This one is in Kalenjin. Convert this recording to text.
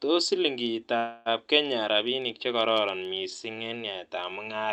Tos' silingitap kenya rabinik chegororon misiing' eng' yaetap mung'aret